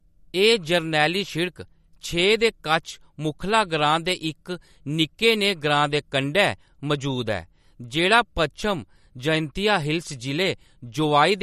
एह्‌‌ जरनैली शिड़क छे दे कच्छ मुखला ग्रांऽ दे इक निक्के नेह्‌‌ ग्रांऽ दे कंढै मजूद ऐ, जेह्‌‌ड़ा पच्छम जयंतिया हिल्स जिले, जोवाई